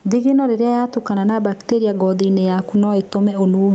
Thingino rĩrĩa yatukana na bacteria gothinĩ yaku no ĩtũme ũnunge.